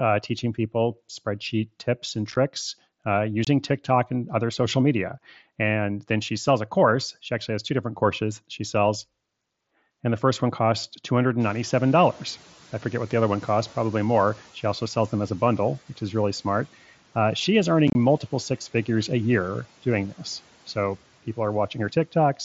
uh, teaching people spreadsheet tips and tricks uh, using TikTok and other social media. And then she sells a course. She actually has two different courses she sells. And the first one costs $297. I forget what the other one costs, probably more. She also sells them as a bundle, which is really smart. Uh, she is earning multiple six figures a year doing this. So people are watching her TikToks.